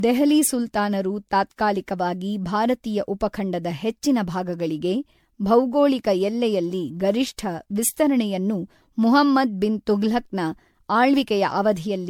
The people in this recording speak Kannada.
ದೆಹಲಿ ಸುಲ್ತಾನರು ತಾತ್ಕಾಲಿಕವಾಗಿ ಭಾರತೀಯ ಉಪಖಂಡದ ಹೆಚ್ಚಿನ ಭಾಗಗಳಿಗೆ, ಭೌಗೋಳಿಕ ಎಲ್ಲೆಯಲ್ಲಿ ಗರಿಷ್ಠ, ವಿಸ್ತರಣೆಯನ್ನು ಮುಹಮ್ಮದ್ ಬಿನ್ ತುಘ್ಲಕನ ಆಳ್ವಿಕೆಯ ಅವಧಿಯಲ್ಲಿ